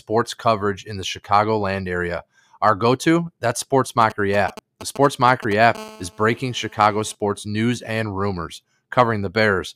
sports coverage in the Chicagoland area. Our go to, that Sports Mockery app. The Sports Mockery app is breaking Chicago sports news and rumors, covering the Bears,